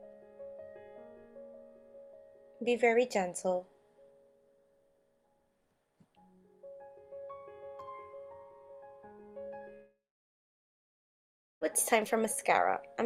Be very gentle. it's time for mascara. I'm